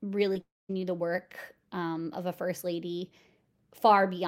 really continue the work um, of a first lady far